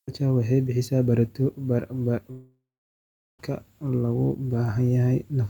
Aquaculture waxay bixisaa looga baahan yahay